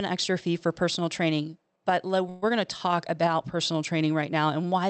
an extra fee for personal training. But Lo, we're going to talk about personal training right now and why